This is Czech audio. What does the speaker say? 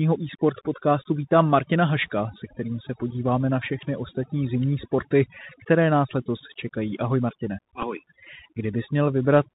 e-sport podcastu vítám Martina Haška, se kterým se podíváme na všechny ostatní zimní sporty, které nás letos čekají. Ahoj Martine. Ahoj. Kdybys měl vybrat